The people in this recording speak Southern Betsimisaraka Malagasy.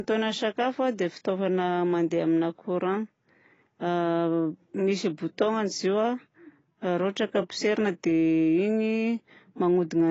fanotoana sakafo a dia fitaovana mandeha amina courant. A misy bouton-ny izy io a raha ohatra ka potserina dia igny magnodina